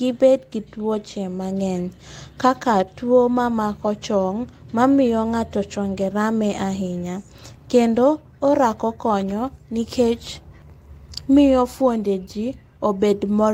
gibed gi tuoche mang'eny kaka tuwo mamako chong mamiyo ng'ato chonge rame ahinya. Kendo orako konyo nikech miyo fwonde ji obed